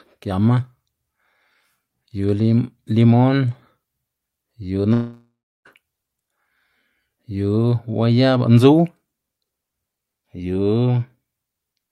giama yu lim- limon, yu yu guayaba ndzuw, yu